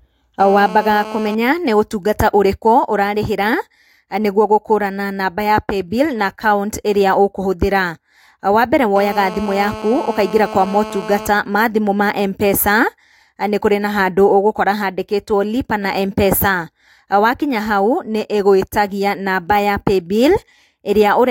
Wambaga kũmenya nĩ utungata ũrĩkũ ũrarĩhĩra nĩguo gũkũrana namba ya paybill na account ĩrĩa ũkũhũthĩra. Wambere woyaga thimũ yaku, ũkaingira motungata ma thimũ ma Mpesa nĩ kũrĩ na handũ ũgũkora handĩkĩto lipa na Mpesa, wakinya hau nĩ ĩgwĩtagia namba ya paybill ĩrĩa